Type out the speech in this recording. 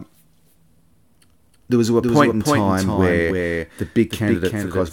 there was a point in time where the big candidate